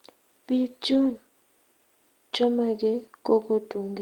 Biik Chun chomege kogotunge